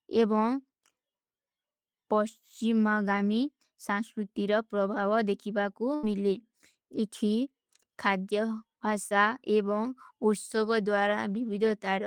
ଏବାଁ ପସ୍ଚୀ ମାଗାମୀ ସାଂସ୍କ୍ରୋତୀ ରେ ପ୍ରଭାଵା ଦେଖୀ ବାକୂ ମିଲେ। ଇଠୀ ଖାଦ୍ଯା, ହାସା, ଏବାଁ ଉର୍ସୋବ ଦ୍ଵାରାଂ ଭୀ ଵୀଡିଯୋ ତାରେଂ